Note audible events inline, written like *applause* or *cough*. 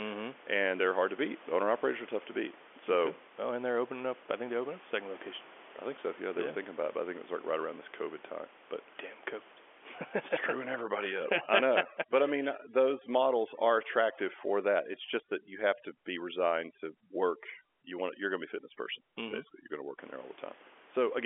Mm-hmm. And they're hard to beat. The owner operators are tough to beat. So well, and they're opening up I think they opened up a second location. I think so. Yeah, they yeah. were thinking about it, but I think it was like right around this COVID time. But damn COVID. *laughs* screwing everybody up. I know. But I mean, those models are attractive for that. It's just that you have to be resigned to work. You want you're going to be a fitness person. Mm-hmm. Basically, you're going to work in there all the time. So